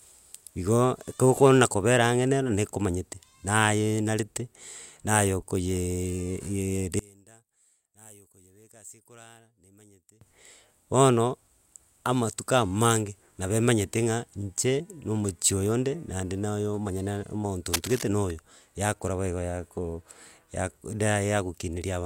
Igooo ekero okona na kobera ang'e na ero nekomanyete, naye enarete naye okoyeeeee yeeerenda, naye okoyebeka ase ekorara nemanyete, bono amatuko amange nabo emanyete ng'a inche, na omochi oyo nde nande na oyomonyene omonto ontugete noyo, yakorabo igo yakooo da yagokinera